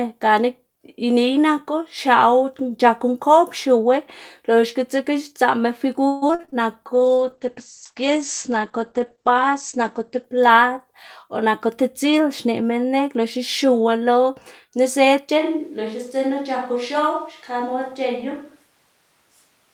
gana iniy naku xiaꞌwu c̲h̲aku nkob xiuwu loxga dzekna sdzaꞌma figur naku tib gis naku tib bas o naku tib plat o naku tib dzil xneꞌ minn neꞌg, loxna xiuw lo nizëd c̲h̲eꞌn loxna sdzinu c̲h̲aku x̱oꞌb, xka mod c̲h̲eyu.